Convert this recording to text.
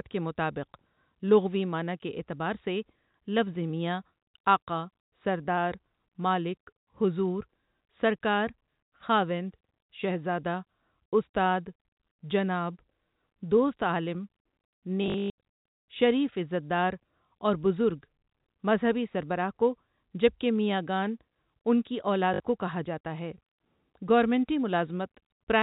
کے مطابق لغوی معنی کے اعتبار سے لفظِ میاں، آقا، سردار، مالک، حضور، سرکار، خاوند، شہزادہ، استاد، جناب، دوست عالم، نیک، شریف عزت دار اور بزرگ، مذہبی سربراہ کو جبکہ میاں گان انکی اولاد کو کہا جاتا ہے ۞گورنمنٹی ملازمت،